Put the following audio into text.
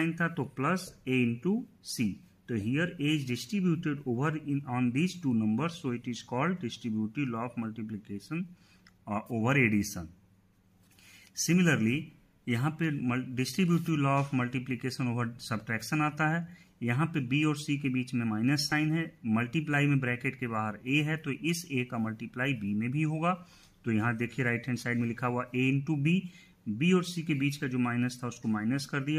sign था तो plus ए into C तो here A is distributed over in on this two number so it is called distributive law of multiplication over addition similarly यहाँ पे distributive law of multiplication over subtraction आता है यहाँ पे B और C के बीच में माइनस साइन है मल्टीप्लाई में ब्रैकेट के बाहर ए है तो इस ए का मल्टीप्लाई बी में भी होगा तो यहाँ देखिए राइट हैंड साइड में लिखा हुआ ए इंटू बी बी और सी के बीच का जो माइनस था उसको माइनस कर दिया